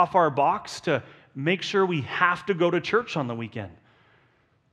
off our box to make sure we have to go to church on the weekend.